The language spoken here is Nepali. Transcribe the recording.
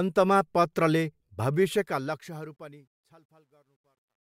अन्तमा पत्रले भविष्यका लक्ष्यहरू पनि छलफल गर्नुपर्छ।